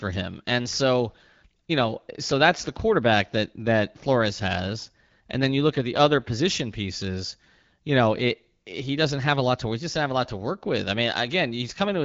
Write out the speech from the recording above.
for him. And so, you know, so that's the quarterback that that Flores has. And then you look at the other position pieces. You know, it he doesn't have a lot to. He doesn't have a lot to work with. I mean, again, he's coming to a